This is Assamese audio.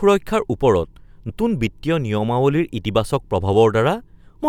সুৰক্ষাৰ ওপৰত নতুন বিত্তীয় নিয়মাৱলীৰ ইতিবাচক প্ৰভাৱৰ দ্বাৰা